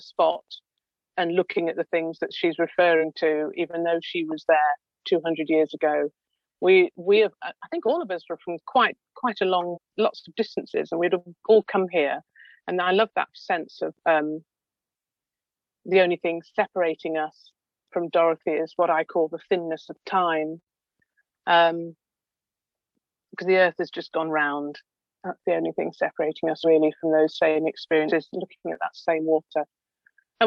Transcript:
spot and looking at the things that she's referring to, even though she was there 200 years ago. We, we have, I think all of us were from quite, quite a long, lots of distances, and we'd have all come here. And I love that sense of um, the only thing separating us from Dorothy is what I call the thinness of time. Um, because the earth has just gone round. That's the only thing separating us really from those same experiences, looking at that same water. And